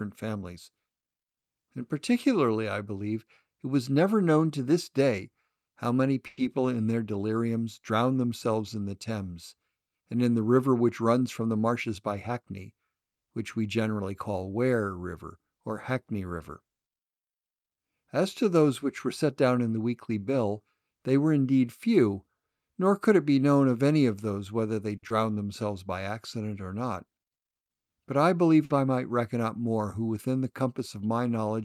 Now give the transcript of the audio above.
families. And particularly, I believe, it was never known to this day how many people in their deliriums drown themselves in the Thames and in the river which runs from the marshes by Hackney, which we generally call Ware River or Hackney River. As to those which were set down in the weekly bill, they were indeed few nor could it be known of any of those whether they drowned themselves by accident or not. But I believe I might reckon up more who within the compass of my knowledge